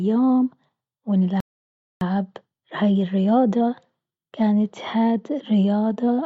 اليوم ونلعب هاي الرياضة، كانت هاد الرياضة